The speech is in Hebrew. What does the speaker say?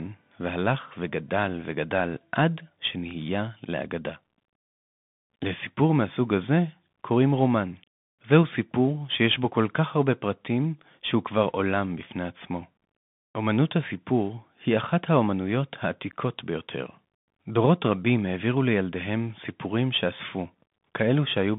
והלך וגדל וגדל עד שנהיה לאגדה. לסיפור מהסוג הזה קוראים רומן. זהו סיפור שיש בו כל כך הרבה פרטים שהוא כבר עולם בפני עצמו. אמנות הסיפור היא אחת האמנויות העתיקות ביותר. דורות רבים העבירו לילדיהם סיפורים שאספו, כאלו שהיו